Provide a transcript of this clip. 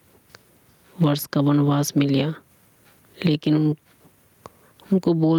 वर्ष का वनवास मिलिया लेकिन उनको बोल